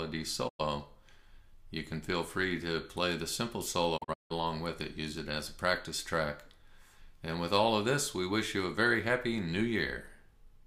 solo. You can feel free to play the simple solo right along with it, use it as a practice track. And with all of this, we wish you a very happy new year.